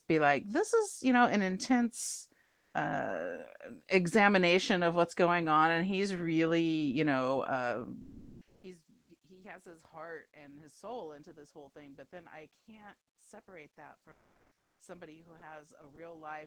be like, this is, you know, an intense, uh, examination of what's going on. And he's really, you know, uh, he's he has his heart and his soul into this whole thing but then i can't separate that from somebody who has a real life